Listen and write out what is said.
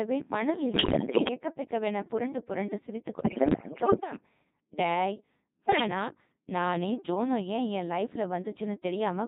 போலவே மணலில் கிடந்து கெக்கப்பெக்கவென புரண்டு புரண்டு சிரித்து கொண்டிருந்தான் கௌதம் டேய் வேணா நானே ஜோனோ ஏன் என் லைஃப்ல வந்துச்சுன்னு தெரியாம